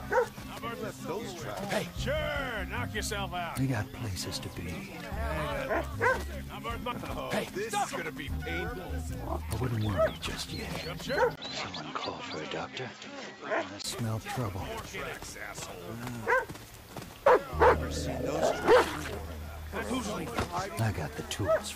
Okay left those tracks. Hey! Sure, knock yourself out. We got places to be. Hey, hey this is gonna be painful. I wouldn't worry just yet. Someone call for a doctor. I wanna smell trouble. Tracks, asshole. Never seen those tracks before. I got the tools